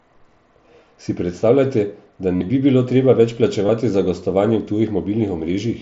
Si predstavljate, da ne bi bilo treba več plačevati za gostovanje v tujih mobilnih omrežjih?